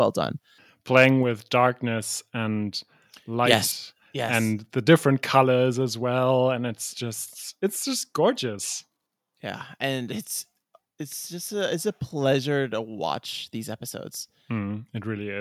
done. Playing with darkness and light. Yes. Yes. And the different colors as well. And it's just it's just gorgeous. Yeah. And it's it's just a, it's a pleasure to watch these episodes. Mm, it really